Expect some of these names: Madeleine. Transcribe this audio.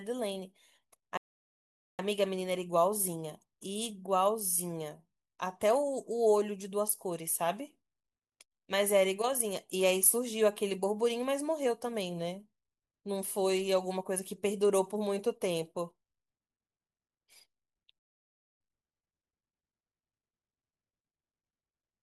Madeleine. Amiga, a menina era igualzinha. Igualzinha. Até o, o olho de duas cores, sabe? Mas era igualzinha. E aí surgiu aquele burburinho, mas morreu também, né? Não foi alguma coisa que perdurou por muito tempo.